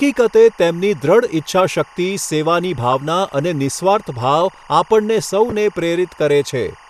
હકીકતે, તેમની દૃઢ ઈચ્છાશક્તિ સેવાની ભાવના અને નિઃસ્વાર્થ ભાવ આપણને સહુને પ્રેરિત કરે છે.